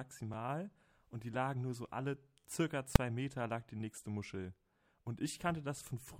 maximal und die lagen nur so alle circa zwei Meter lag die nächste Muschel. Und ich kannte das von